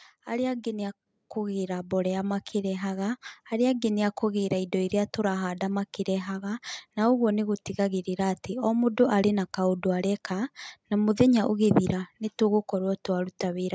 arĩa angĩ nĩ akũgĩra mborea makĩrehaga arĩa angĩ nĩakũgĩra indo iria tũrahanda makĩrehaga na ũguo nĩgũtigagĩrĩra atĩ o mũndũ arĩ na kaũndũ areka na mũthenya ũgĩthira nĩtũgũkorwo twaruta wĩra